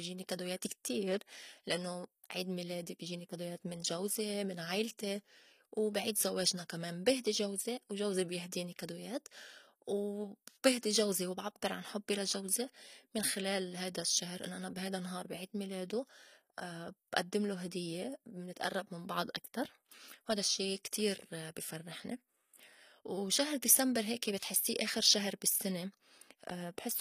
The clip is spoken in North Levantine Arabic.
بيجيني كادويات كتير لأنّو عيد ميلادي بيجيني كادويات من جوزي من عيلتي وبعيد زواجنا كمان بهدي جوزي وجوزي بيهديني كادويات، و بهدي جوزي وبعبّر عن حبّي لا جوزي من خلال هيدا الشّهر إنّو أنا بي هيدا النهار بي عيد ميلادو بئدّملو هديّة منتئرّب من بعض أكتر وهيدا الشّي كتير بي فرّحني، وشهر December هيك بتحسّي آخر شهر بالسّنة بحسّو